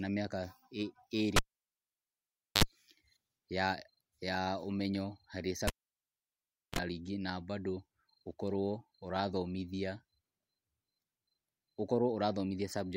mĩaka ĩrĩ ya ũmenyo harĩ subject na rĩngĩ, na mbandũ ũkorwo ũrathomithia, ũkorwo ũrathomithia subject